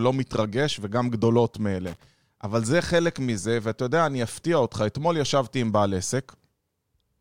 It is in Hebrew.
ולא מתרגש, וגם גדולות מאלה. אבל זה חלק מזה, ואתה יודע, אני אפתיע אותך. אתמול ישבתי עם בעל עסק,